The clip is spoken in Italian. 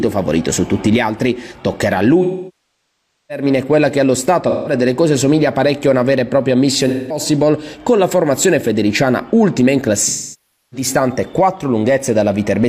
favorito su tutti gli altri. Toccherà a lui termine quella che allo stato delle cose somiglia parecchio a una vera e propria Mission Impossible, con la formazione federiciana ultima in classifica distante quattro lunghezze dalla viterbese